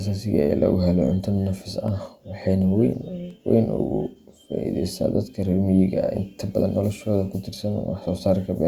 aasaasiga ah ee laga helo cunto nafis leh, waxayna si weyn ugu faa’iideysaa dadka reer miyiga ah oo inta badan noloshooda ku tiirsan wax soo saarka